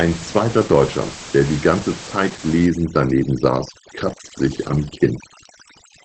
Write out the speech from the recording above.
Ein zweiter Deutscher, der die ganze Zeit lesend daneben saß, kratzt sich am Kinn.